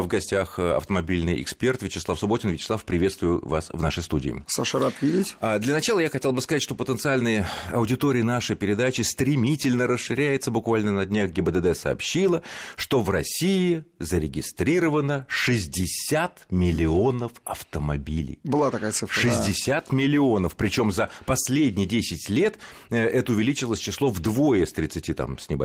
в гостях э, автомобильный эксперт Вячеслав Субботин. Вячеслав, приветствую вас в нашей студии. Саша, рад видеть. А, для начала я хотел бы сказать, что потенциальные аудитории нашей передачи стремительно расширяется буквально на днях ГИБДД сообщила, что в России зарегистрировано 60 миллионов автомобилей. Была такая цифра. 60 да. миллионов. Причем за последние 10 лет э, это увеличилось число вдвое с 30 там, с